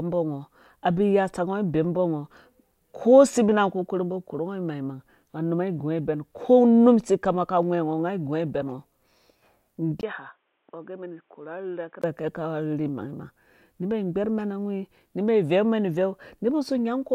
mbɔ ngɔ abi iya tsak ngɔ ai gom mbɔ ngɔ abi iya tsakngɔ ai bema mbɔ ngɔ ko sebina ngɔ ku korhe ba korha imangmang nga num ai gua ibɛn ko num tsi kum nga ka ngwhɛ ngɔ nga gua ibɛn ngɔ nggeha mbɔ gɛ mɛn korha arherha kirakɛ kawe rherhe mangmang neba gbɛrmɛn awhi neba veu mɛn iveu nebu zi nyako